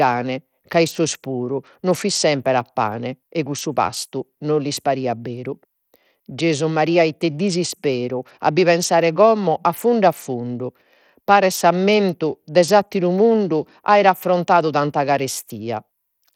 cane ca issos puru non fin sempre a pane, e cussu pastu no lis pariat beru. Gesù Maria ite disisperu a bi pensare como a fundu a fundu. Paret s'ammentu de s'atteru mundu aere affrontadu tanta carestia.